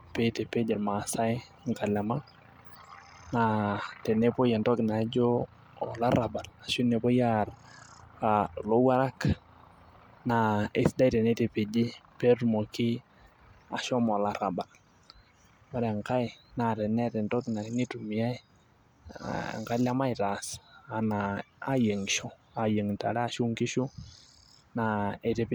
pee eitipij irmaasae nkalema naa tenepuoi entoki naijo olarabal. Ashu nepuoi aar ilowuaraka naa esidai teneitipiji pee etumoki ashomo olarabal. ore enkae naa teneeta entoki nayieu nitumie aa enkalem aitaas anaa ayieng'isho aayieng' ntare ashu nkishu naa itipiji